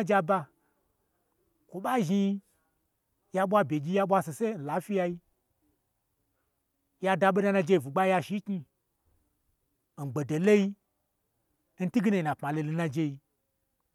naje aba, kwo ɓa zhni ya ɓwa begye ya ɓwa sese n lafyiyai, ya da ɓoda n naje n bwugba ya shin knyi, ngbodo loi, ntunge nayi nnapmai lolo n najei,